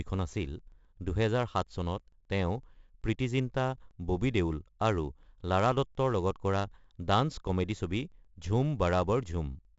ছবিখন আছিল ২০০৭ চনত তেওঁ প্ৰিতি জিন্টা, ববি দেওল আৰু লাৰা দত্তৰ লগত কৰা ডান্স কমেডি ছবি ঝুম বাৰাবাৰ ঝুম।